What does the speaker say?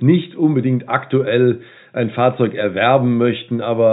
nicht unbedingt aktuell ein Fahrzeug erwerben möchten, aber